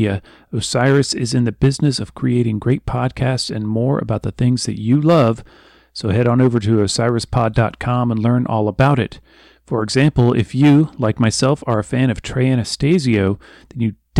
Osiris is in the business of creating great podcasts and more about the things that you love, so head on over to osirispod.com and learn all about it. For example, if you, like myself, are a fan of Trey Anastasio, then you